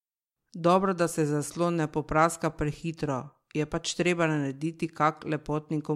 Dobro, da se zaslon ne popraska prehitro, je pač treba narediti kak lepotni